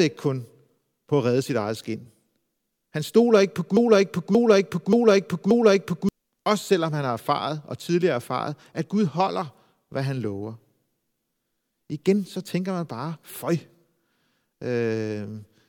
kun på at redde sit eget skin. Han stoler ikke på Guds Også selvom han har erfaret, og tidligere erfaret, at Gud holder, hvad han lover. Igen så tænker man bare, føj. Øh,